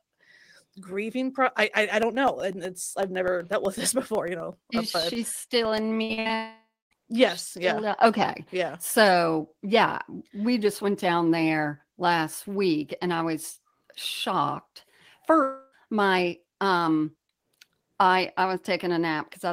grieving pro I, I, I don't know and it's i've never dealt with this before you know is but... she still in miami Yes. Yeah. Okay. Yeah. So, yeah, we just went down there last week and I was shocked. First, my, um, I, I was taking a nap because I